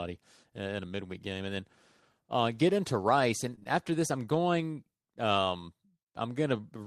in a midweek game, and then uh, get into Rice. And after this, I'm going um, I'm going to